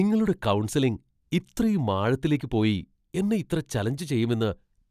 നിങ്ങളുടെ കൗൺസിലിംഗ് ഇത്രയും ആഴത്തിലേക്ക് പോയി എന്നെ ഇത്ര ചലഞ്ചു ചെയ്യുമെന്ന്